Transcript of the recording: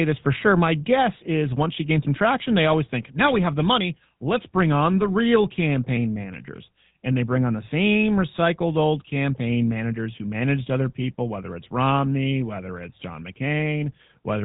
this for sure. My guess is once she gains some traction, they always think, now we have the money, let's bring on the real campaign managers. And they bring on the same recycled old campaign managers who managed other people, whether it's Romney, whether it's John McCain, whether